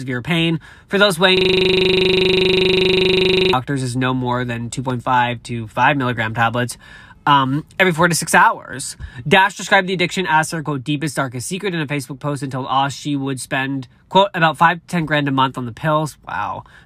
severe pain. For those weighing doctors is no more than 2.5 to 5 milligram tablets um, every four to six hours. Dash described the addiction as her quote deepest darkest secret in a Facebook post and told Oz she would spend quote about five to ten grand a month on the pills. Wow,